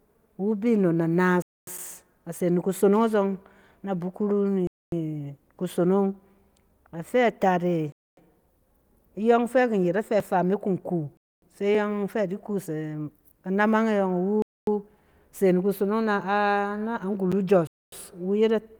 iwu bi nnon na naas, ase ni kusonong azↄng na bukuru mi kusonong. Afɛ taat e, ayↄng fɛ kin yet afɛ faa e kin ku se ayↄng fɛ adi kus ɛ kanamang e yↄng iwu se ni kusonong na a-na anglo jos iwu yet